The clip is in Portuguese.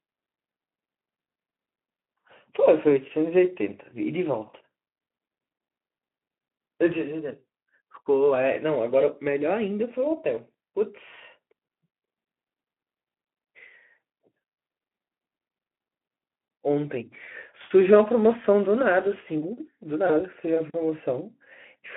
Foi, foi 880, e oitenta, e de volta. 880. Ficou, é, não, agora melhor ainda foi o hotel. Putz, ontem surgiu uma promoção do nada, assim, do nada surgiu uma promoção. E